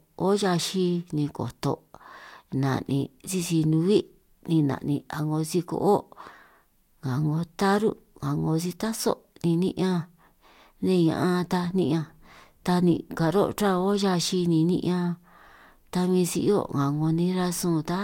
olla xi ni koto' na'nin' sisi nuhui' ni na'nin' nga 'ngo si ko'o' nga 'ngo taru' nga 'ngo si taso, ni ni'ñanj nne ña'an ta ni'ñanj ta ni karo' ruhua olla xi ni ni'ñan ta bin si 'hio' nga 'ngo nej rasun tan